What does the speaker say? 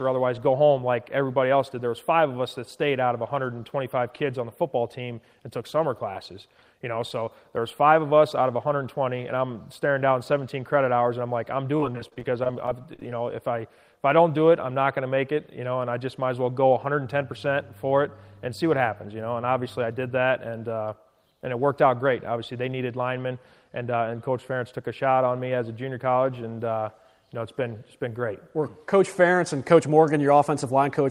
or otherwise go home like everybody else did. There was five of us that stayed out of 125 kids on the football team and took summer classes. You know, so there was five of us out of 120, and I'm staring down 17 credit hours, and I'm like, I'm doing this because I'm, I've, you know, if I if I don't do it, I'm not going to make it. You know, and I just might as well go 110% for it and see what happens. You know, and obviously I did that, and. Uh, and it worked out great. Obviously, they needed linemen, and uh, and Coach Ferentz took a shot on me as a junior college, and uh, you know it's been it's been great. Were Coach Ferentz and Coach Morgan, your offensive line coach